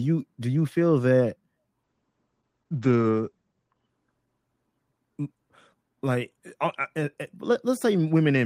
you do you feel that the like uh, uh, uh, let, let's say women and